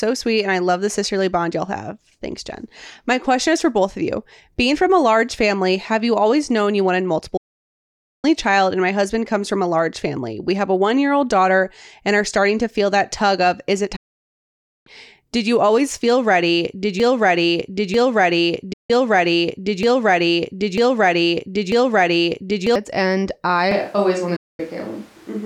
sweet, and I love the sisterly bond y'all have. Thanks, Jen. My question is for both of you. Being from a large family, have you always known you wanted multiple only child, and my husband comes from a large family. We have a one year old daughter and are starting to feel that tug of, is it time Did you always feel Did you kids, and I always wanted big family. Mm-hmm.